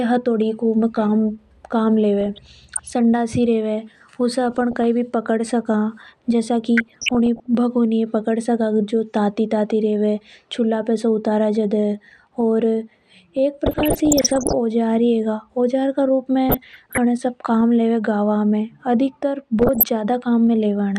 काम का रेवे।